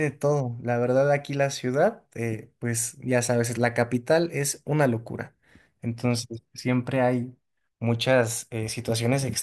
de todo. La verdad, aquí la ciudad, eh, pues ya sabes, la capital es una locura. Entonces, siempre hay muchas eh, situaciones